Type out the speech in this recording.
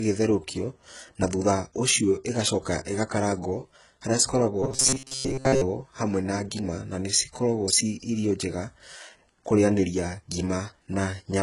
ĩgĩtherũkio, na thutha ũcio ĩgacoka ĩgakarangwo harĩa cikoragwo cikĩgaywo, hamwe na ngima na nĩcikoragwo ciĩ irio njega kũrĩanĩria ngima na